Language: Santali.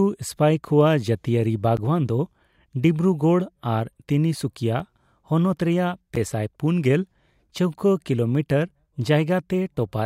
ᱥᱯᱭᱠᱷᱚᱣᱟ ᱡᱟ.ᱛᱤᱭᱟ.ᱨᱤ ᱵᱟᱜᱽᱣᱟᱱ ᱫᱚ ᱰᱤᱵᱽᱨᱩᱜᱚᱲ ᱟᱨ ᱛᱤᱱᱤᱥᱩᱠᱤᱭᱟ ᱦᱚᱱᱚᱛ ᱨᱮᱭᱟᱜ ᱯᱮᱥᱟᱭ ᱯᱩᱱᱜᱮᱞ ᱪᱟ.ᱣᱠᱟ. ᱠᱤᱞᱚ ᱢᱤᱴᱟᱨ ᱡᱟᱭᱜᱟ ᱛᱮ ᱴᱚᱯᱟᱨ